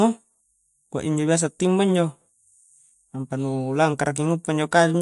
mo kua' injo biasa a'timbo injo, nampa nu langkara ki a'nguppa kaju